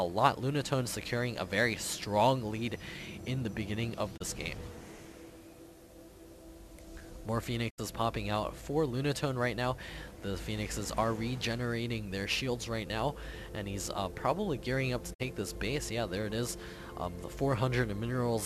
lot. Lunatone securing a very strong lead in the beginning of this game. More Phoenixes popping out for Lunatone right now. The Phoenixes are regenerating their shields right now, and he's uh, probably gearing up to take this base. Yeah, there it is. Um, the 400 minerals